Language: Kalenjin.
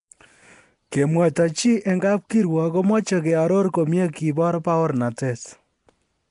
Kemwaita chi en kap kiruok komoche kearor komie kibor baornatet.